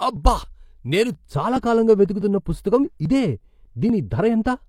అబ్బ! నేను చాలా కాలంగా వెతుకుతున్న పుస్తకం ఇదే. దీని ధర ఎంత?